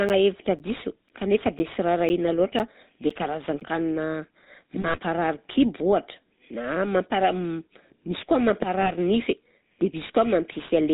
hevitra diso kanefa dia sy raharahiana loatra dia karazan-kanina mampaharary kibo ohatra na mamparam- misy koa mamparary nify dia misy koa mampisy